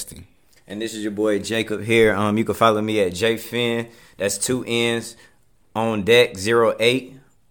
And this is your boy Jacob here. Um, you can follow me at JFinn. That's two N's on deck zero eight